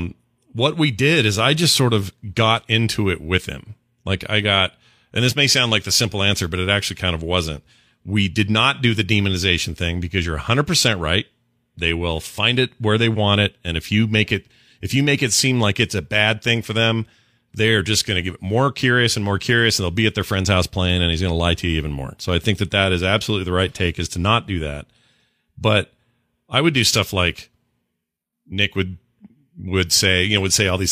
what we did is I just sort of got into it with him. Like I got, and this may sound like the simple answer, but it actually kind of wasn't. We did not do the demonization thing because you're 100% right. They will find it where they want it, and if you make it if you make it seem like it's a bad thing for them, they're just going to get more curious and more curious, and they'll be at their friend's house playing, and he's going to lie to you even more. So I think that that is absolutely the right take is to not do that. But I would do stuff like Nick would would say, you know, would say all these